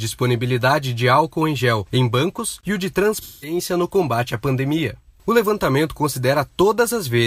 disponibilidade de álcool em gel em bancos e o de transparência no combate à pandemia. O levantamento considera todas as